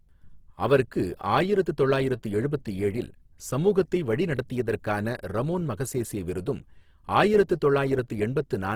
அவருக்கு ஆயிரத்து தொள்ளாயிரத்து எழுபத்து ஏழில் சமூகத்தை வழிநடத்தியதற்கான ரமோன் மகசேசே விருதும், ஆயிரத்து தொள்ளாயிரத்து எண்பத்து